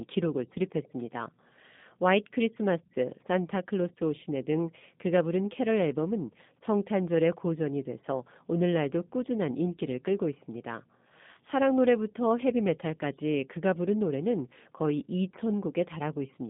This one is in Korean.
기록을 수립했습니다. 와이트 크리스마스, 산타클로스 오시네 등 그가 부른 캐럴 앨범은 성탄절의 고전이 돼서 오늘날도 꾸준한 인기를 끌고 있습니다. 사랑 노래부터 헤비메탈까지 그가 부른 노래는 거의 2,000곡에 달하고